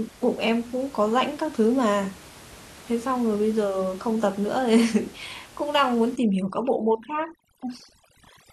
bụng em cũng có rãnh các thứ mà. Thế xong rồi bây giờ không tập nữa thì cũng đang muốn tìm hiểu các bộ môn khác.